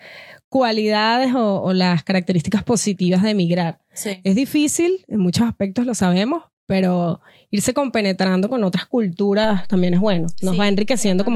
cualidades o, las características positivas de emigrar. Es difícil, en muchos aspectos lo sabemos, pero irse compenetrando con otras culturas también es bueno. Nos va enriqueciendo como